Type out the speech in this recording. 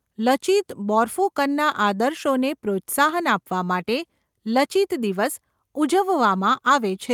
લચિત બોર્ફૂકનના આદર્શોને પ્રોત્સાહન આપવા માટે 'લચિત દિવસ' ઉજવવામાં આવે છે.